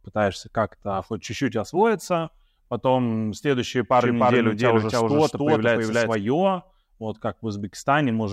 пытаешься как-то хоть чуть-чуть освоиться, потом следующие пару недель у тебя уже что-то появляется свое, вот как в Узбекистане мы уже